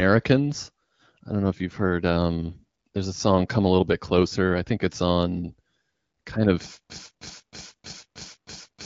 Americans. I don't know if you've heard. Um, there's a song "Come a Little Bit Closer." I think it's on, kind of